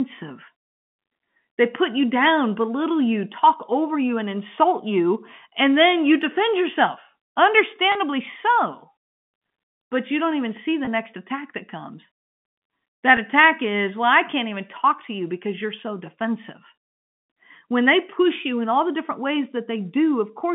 defensive. They put you down, belittle you, talk over you, and insult you, and then you defend yourself. Understandably so. But you don't even see the next attack that comes. That attack is, well, I can't even talk to you because you're so defensive. When they push you in all the different ways that they do, of course,